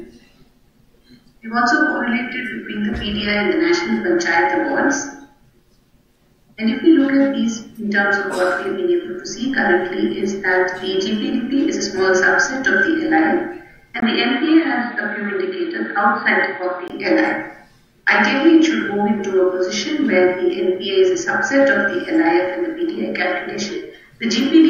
We've also correlated between the PDI and the National Panchayat Awards. And if we look at these in terms of what we've been able to see currently is that the GPDP is a small subset of the LI and the NPA has a few indicators outside of the LI. Ideally, it should move into a position where the NPA is a subset of the LIF and the PDI calculation. The GPDP